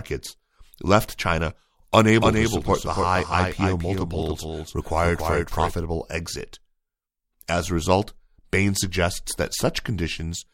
markets left China unable to support the high IPO multiples required for a profitable exit. As a result, Bain suggests that such conditions